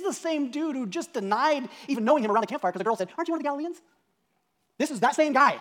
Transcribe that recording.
the same dude who just denied even knowing him around a campfire because a girl said, Aren't you one of the Galileans? This is that same guy